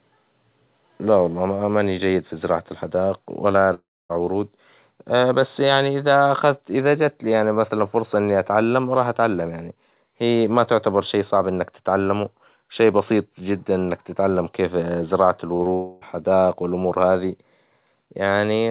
لا والله ما أني جيد في زراعة الحدائق ولا أعرف ورود، بس يعني إذا أخذت إذا جت لي يعني مثلًا فرصة إني أتعلم راح أتعلم يعني، هي ما تعتبر شي صعب إنك تتعلمه شي بسيط جدًا إنك تتعلم كيف زراعة الورود والحدائق والأمور هذي يعني